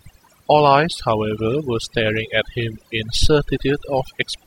All eyes, however, were staring at him in certitude of